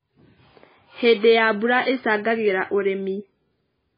Hĩndĩ ya mbura ĩcangagĩra ũrĩmi.